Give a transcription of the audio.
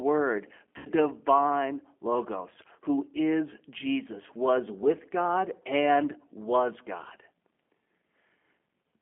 Word, the divine Logos, who is Jesus, was with God and was God.